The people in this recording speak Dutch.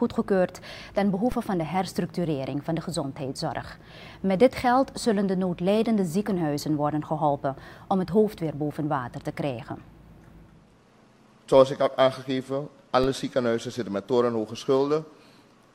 goedgekeurd ten behoeve van de herstructurering van de gezondheidszorg. Met dit geld zullen de noodlijdende ziekenhuizen worden geholpen om het hoofd weer boven water te krijgen. Zoals ik heb aangegeven, alle ziekenhuizen zitten met torenhoge schulden.